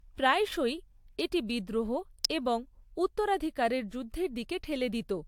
প্রায়শই এটি বিদ্রোহ এবং উত্তরাধিকারের যুদ্ধের দিকে ঠেলে দিত।